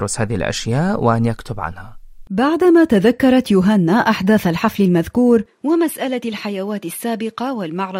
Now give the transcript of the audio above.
يدرس هذه الأشياء وأن يكتب عنها بعدما تذكرت يوهانا أحداث الحفل المذكور ومسألة الحيوات السابقة والمعرض